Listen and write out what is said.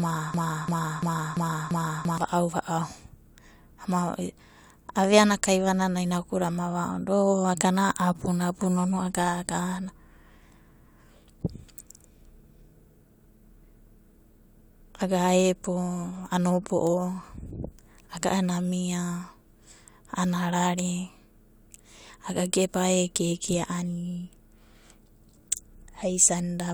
va'au va'au. Aveana kaivananai naku'uda ama vaonda o agana a'a abuna. Abuna nonoa gaga, aga aebo, anobo'o, aga a'aenanai amia, a'ana arari. Aga geba egege aisanda